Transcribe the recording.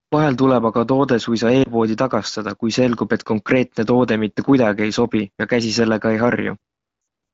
Vahel tuleb aga toode suisa e-poodi tagastada, kui selgub, et konkreetne toode mitte kuidagi ei sobi ja käsi sellega ei harju.